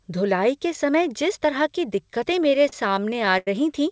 धुलाई के समय जिस तरह की दिक्कतें मेरे सामने आ रही थीं,